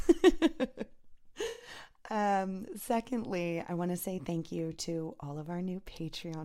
um, secondly, I want to say thank you to all of our new Patreon